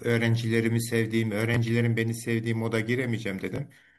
öğrencilerimi sevdiğim, öğrencilerin beni sevdiği moda giremeyeceğim dedim.